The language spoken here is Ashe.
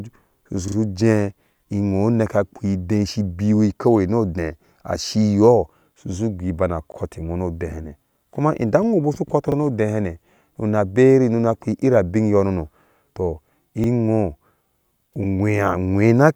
su jɛ ŋo neka kpi ide shi biwi keɛi nuɔdeh ahi yɔɔ su gui ban akɔtɛ ŋo ɔdehene kum idan ŋo busu kɔtɔɔ nuɔdehene nuna beri nuna kpi iri abin yɔnono tɔɔ ŋo hwɛ hwɛ naa